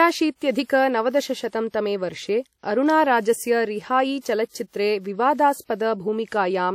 अष्टाशीत्यधिक नवदशशतं तमे वर्षे अरुणाराजस्य रिहाई चलच्चित्रे विवादास्पद भूमिकायां